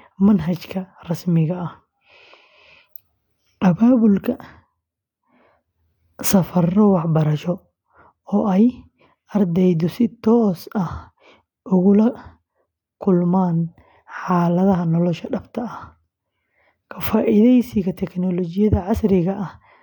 manhajka rasmiga ah, abaabulka safarro waxbarasho oo ay ardaydu si toos ah ugu la kulmaan xaaladaha nolosha dhabta ah, ka faa’iidaysiga tiknoolajiyadda casriga ah